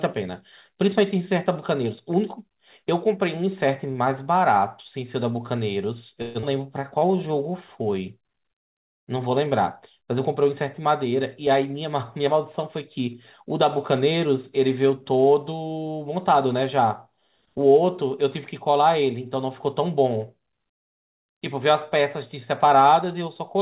a pena. Principalmente insert da Bucaneiros. O único, eu comprei um insert mais barato, sem ser o da Bucaneiros. Eu lembro para qual jogo foi. Não vou lembrar. Mas eu comprei um incerto de madeira. E aí minha, ma- minha maldição foi que o da Bucaneiros, ele veio todo montado, né, já. O outro, eu tive que colar ele, então não ficou tão bom. Tipo, veio as peças de- separadas e eu só